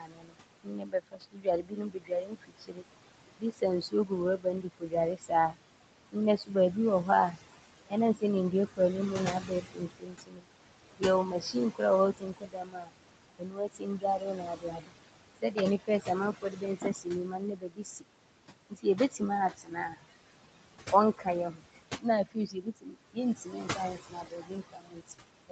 kane no, nnɛ bɛfa so dware. Binom bɛdware mfikyire. Bi sa nsuo gu rɔba mu de kɔdware saa. Nnɛ so baabi wɔ hɔ a, ɔnam sɛ nimdeɛ kɔ anim ne abɛɛfo nsɛm nti no, yɛwɔ afidie wɔ hɔ a nnipa tim kɔda mu a, ɔnoaa tim dware wo ne adeade. Sɛdeɛ ne fɛɛse ne amanfoɔ de bɛ nsa nnoɔma no, nnɛ bɛde si nti yɛbɛtim aatena a ɔnka yɛ ho ne afei so yɛntim ntena a aberɛ a ɔnka ho nti ɔyɛ